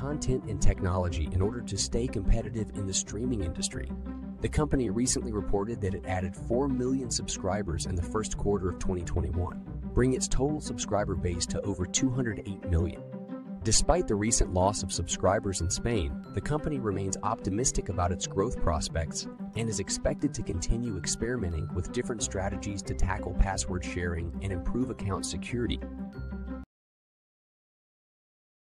content and technology in order to stay competitive in the streaming industry. The company recently reported that it added 4 million subscribers in the first quarter of 2021, bringing its total subscriber base to over 208 million. Despite the recent loss of subscribers in Spain, the company remains optimistic about its growth prospects and is expected to continue experimenting with different strategies to tackle password sharing and improve account security